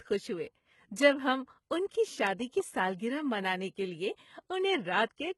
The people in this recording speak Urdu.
خوش ہوئے جب ہم ان کی شادی کی سالگرہ منانے کے لیے انہیں رات کے